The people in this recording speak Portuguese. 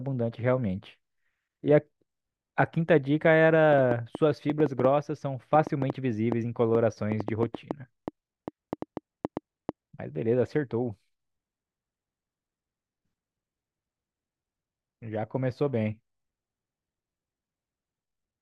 abundante realmente. E a, a quinta dica era suas fibras grossas são facilmente visíveis em colorações de rotina. Mas beleza, acertou. Já começou bem.